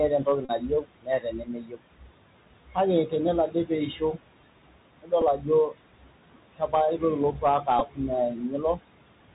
keeta entoki nayieu neeta enemeyieu kake tenelo ade peisho nidol kepaa itoki ilo kuak aaku meninye ilo